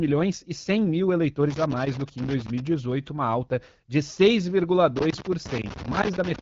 milhões e 100 mil eleitores a mais do que em 2018, uma alta de 6,2%. Mais da metade,